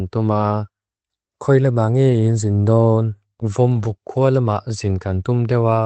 tegantum ma. Koi lama ngi yinzin non. Vom bukua lama zinkantum dewa.